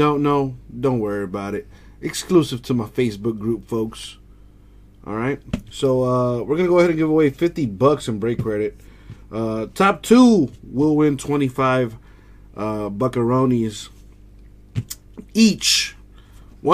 don't know, don't worry about it. Exclusive to my Facebook group, folks. All right. So uh, we're gonna go ahead and give away 50 bucks in break credit. Uh, top two will win 25 uh, buckaronis each. One